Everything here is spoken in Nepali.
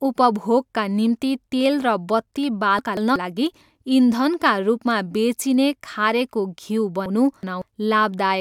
उपभोगका निम्ति तेल र बत्ती बाल्नका लागि इन्धनका रूपमा बेचिने खारेको घ्यु बनाउनु लाभदायक